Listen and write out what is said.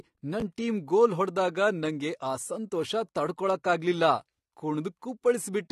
ನನ್ team goal ಹೊಡ್ದಾಗ ನಂಗೆ ಆ ಸಂತೋಷ ತಡ್ಕೊಳಕ್ಕಾಗ್ಲಿಲ್ಲ, ಕುಣ್ದ್ ಕುಪ್ಪಳ್ಸ್ಬಿಟ್ಟೆ.